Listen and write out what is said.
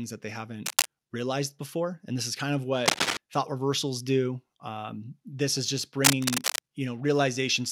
that they haven't realized before. And this is kind of what thought reversals do. Um, this is just bringing, you know, realizations